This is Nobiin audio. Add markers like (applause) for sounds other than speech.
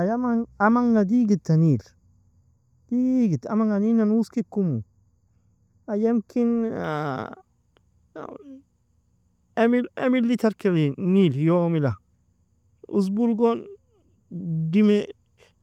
Ai aman amangha dighitta nier, dighitta amangha nienan uoski kumo, ai yemkin (hesitation) emill, emill, litirka nier yomila, usbolgon demie,